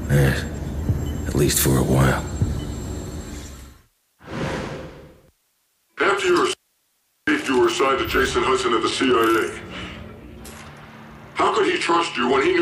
Yes. At least for a while. After you were you were assigned to Jason Hudson at the CIA. How could he trust you when he